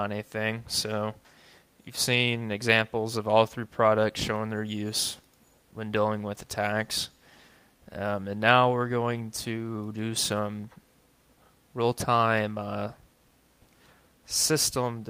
anything so you've seen examples of all three products showing their use when dealing with attacks um, and now we're going to do some real-time uh, system